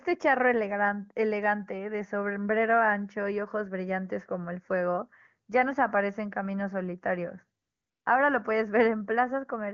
Este charro elegan- elegante, de sombrero ancho y ojos brillantes como el fuego, ya nos aparece en caminos solitarios. Ahora lo puedes ver en plazas